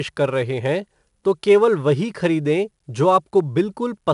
कर रहे हैं, तो केवल वही खरीदें जो आपको बिल्कुल